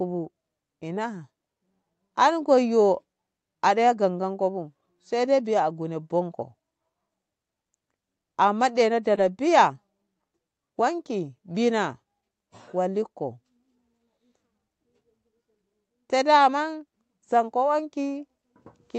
ina ha an goyyo ade gangangabu sai de biya a gono bonko amma de no delle biya wanki dina wallikko te daman sai ko wanki ki